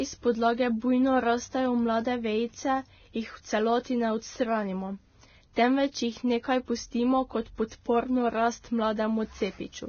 iz podlage bujno rastejo mlade vejice, jih v celoti ne odstranimo, temveč jih nekaj pustimo kot podporno rast mlademu cepiču.